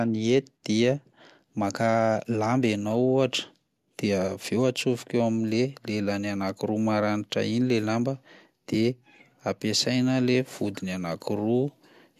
hety dia: maka lamba ianao ohatra, de avy eo atsofoka eo amin'le lelany anankiroa maranitra iny le lamba de ampiasaina le vodiny anankiroa